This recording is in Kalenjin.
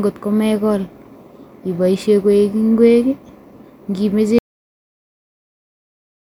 angot ko megol, iboishen koik ngwek, ngimoche